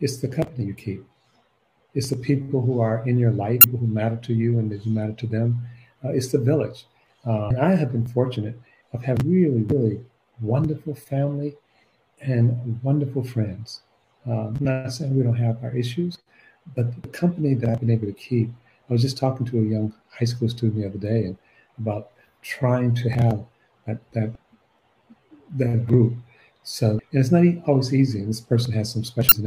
it's the company you keep, it's the people who are in your life, people who matter to you and that you matter to them. Uh, it's the village. Uh, and I have been fortunate. I've had really, really wonderful family and wonderful friends. Uh, I'm not saying we don't have our issues, but the company that I've been able to keep, I was just talking to a young high school student the other day about trying to have that that that group. So it's not always easy. this person has some special and